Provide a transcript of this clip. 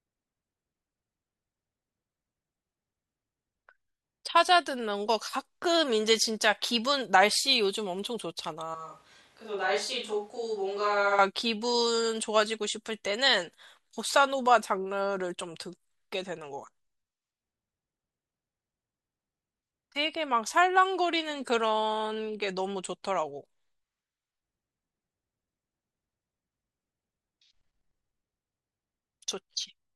찾아 듣는 거 가끔 이제 진짜 기분, 날씨 요즘 엄청 좋잖아. 그래서 날씨 좋고 뭔가 기분 좋아지고 싶을 때는 보사노바 장르를 좀 듣게 되는 것 같아. 되게 막 살랑거리는 그런 게 너무 좋더라고. 좋지.